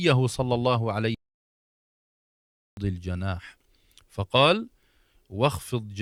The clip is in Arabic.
نبيه صلى الله عليه الجناح فقال واخفض